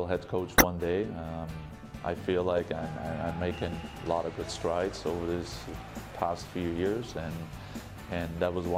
head coach one day. Um, I feel like I'm, I'm, making a lot of good strides over this past few years, and and that was one